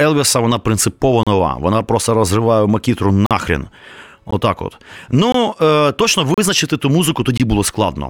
Елвіса, вона принципово нова. Вона просто розриває макітру нахрен. Отак от. Ну, точно визначити ту музику тоді було складно,